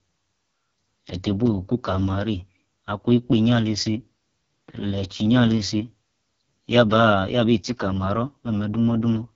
etti bu ku ka-mari, ah-kun-ikpo inyi alisi lechi-inyi alasi, yabaah, yabi tchi ka maror, meh-meh dumor-dumor,